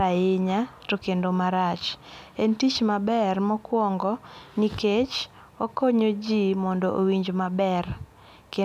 ahinya to kendo marach, en tich maber mokuongo' nikech okonyo ji mondo owinj maber